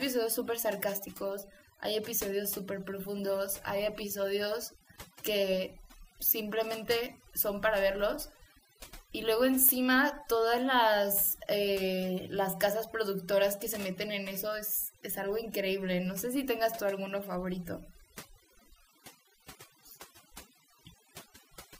episodios súper sarcásticos, hay episodios súper profundos, hay episodios que simplemente son para verlos. Y luego encima todas las, eh, las casas productoras que se meten en eso es, es algo increíble. No sé si tengas tú alguno favorito.